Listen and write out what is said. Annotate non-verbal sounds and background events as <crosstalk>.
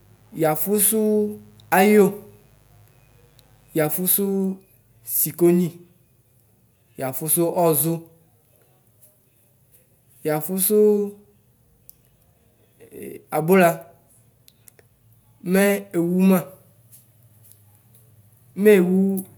yafʋsʋ ayo yafʋsʋ sikonɩ yafosɔ ɔzɔ yafʋsʋ <hesitation> abola mɛ ɛwʋmɑ mɛwɔ